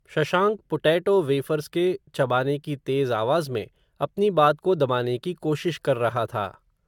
Shashank, potato wafers के चबाने की तेज़ आवाज़ में, अपनी बात को दबाने की कोशिश कर रहा था